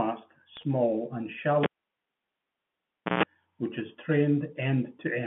fast, small, and shallow which is trained end-to-end.